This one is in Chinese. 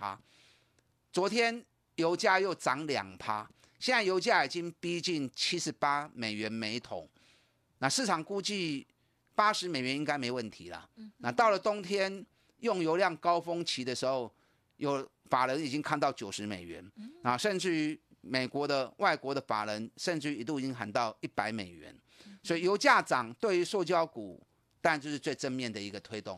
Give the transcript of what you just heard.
趴。昨天。油价又涨两趴，现在油价已经逼近七十八美元每桶，那市场估计八十美元应该没问题了。那到了冬天用油量高峰期的时候，有法人已经看到九十美元，啊，甚至于美国的外国的法人甚至一度已经喊到一百美元。所以油价涨对于塑胶股，但然就是最正面的一个推动